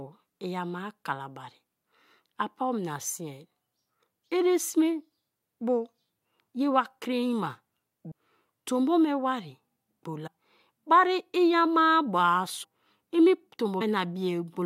i ama kalabari apa omini sinar ere sme bo ye wa krain mai tombo wari gbola bari i ama-bo so i me tombo na mie gbolo